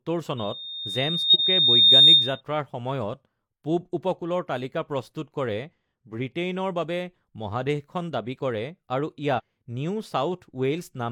চনত জেমছ কুকে বৈজ্ঞানিক যাত্ৰাৰ সময়ত পূব উপকূলৰ তালিকা প্ৰস্তুত কৰে, ব্ৰিটেইনৰ বাবে মহাদেশখন দাবী কৰে আৰু নিউ চাউথ ৱেইলছ